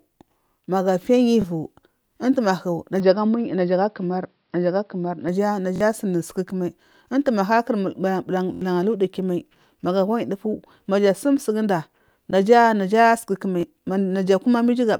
magu afiyayi ivu umtomahi najaga kumar najaga kumar naja sun nusukumal umtumahu asun mbu buran buran duwmai maja sumsuguda naga asusukumal naja kuma ma iju ga